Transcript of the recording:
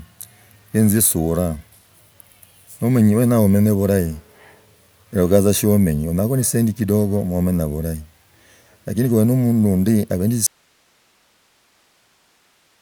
khi enzu suraa. Namenyere wene hao omenye bulahi roga tsa shiumenyi uli tsa na tsisendi kidogo moomanya bulahi lakini khuli ne omundu undi abi ne